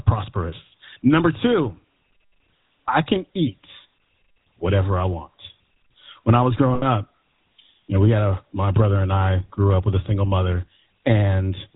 prosperous. Number two, I can eat whatever I want. When I was growing up, you know, we had a, my brother and I grew up with a single mother and